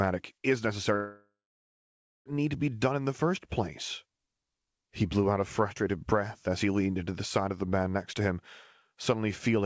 schematic, is necessary, it need to be done in the first place? He blew out a frustrated breath as he leaned into the side of the man next to him, suddenly feeling